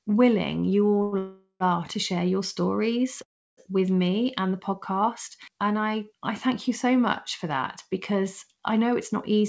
willing you all are to share your stories with me and the podcast and i i thank you so much for that because i know it's not easy